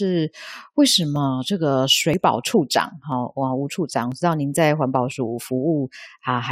是为什么这个水保处长哈，哇，吴处长，我知道您在环保署服务啊，还